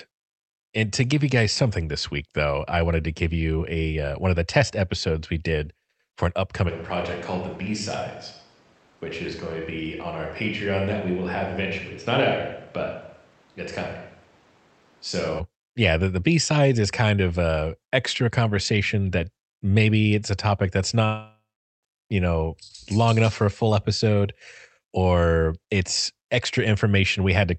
and to give you guys something this week, though, I wanted to give you a uh, one of the test episodes we did for an upcoming project called The B Sides, which is going to be on our Patreon that we will have eventually. It's not out yet, but it's coming. So, yeah, the, the B Sides is kind of a extra conversation that maybe it's a topic that's not you know, long enough for a full episode, or it's extra information we had to